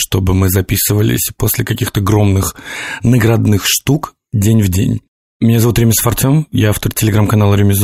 чтобы мы записывались после каких-то громных наградных штук день в день. Меня зовут Ремис Фартем, я автор телеграм-канала